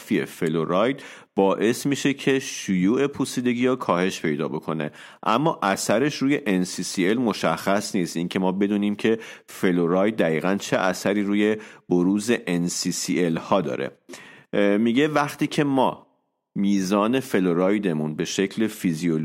فلوراید باعث میشه که شیوع پوسیدگی یا کاهش پیدا بکنه اما اثرش روی NCCL مشخص نیست اینکه ما بدونیم که فلوراید دقیقا چه اثری روی بروز NCCL ها داره میگه وقتی که ما میزان فلورایدمون به شکل فیزیولوژیک